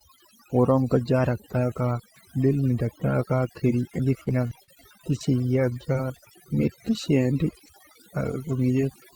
wuraŋka jaarak taa kaa lel nindak taa kaa keri enje filan tichey yak jaa met ticheyandi aawirka mii jaa